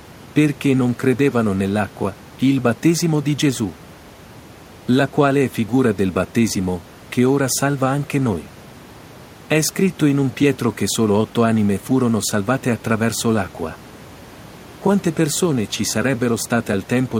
Perché non credevano nell'acqua, il battesimo di Gesù. La quale è figura del battesimo, che ora salva anche noi. È scritto in un Pietro che solo otto anime furono salvate attraverso l'acqua. Quante persone ci sarebbero state al tempo